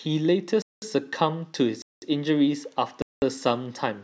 he later succumbed to his injuries after some time